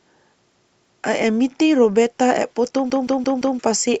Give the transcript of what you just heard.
I Am meeting Roberta At Potong Pasir